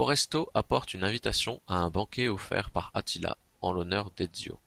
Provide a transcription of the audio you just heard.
Foresto apporte une invitation à un banquet offert par Attila en l'honneur d'Ezio.